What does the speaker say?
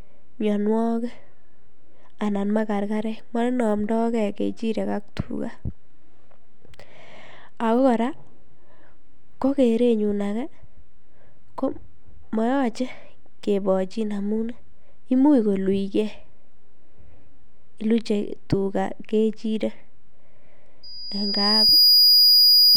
mionwokik anan makarkarek, monomdoke kechirek ak tuka ak ko kora kerenyun akee ko moyoche kebochin amun imuch koluchke, luche kechirek ng'ab